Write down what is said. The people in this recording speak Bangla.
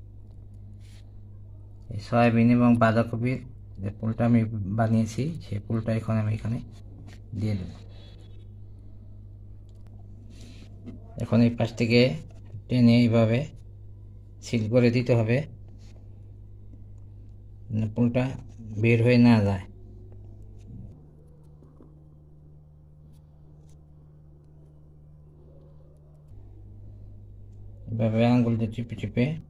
সয়াবিন এবং বাঁধাকপির যে পোলটা আমি বানিয়েছি সেই পোলটা এখন আমি এখানে দিয়ে দেবো এখন এই পাশ থেকে টেনে এইভাবে সিল করে দিতে হবে পুলটা বের হয়ে না যায় এভাবে আঙুল দিয়ে চিপে চিপে